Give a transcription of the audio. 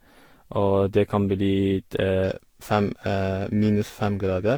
Og det kan bli fem minus fem grader.